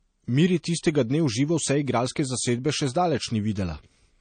Miri tistega dne v živo vse igralske zasedbe še zdaleč ni videla.